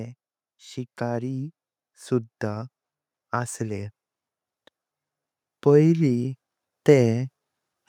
शिकारी सुधा असले। पहिली ते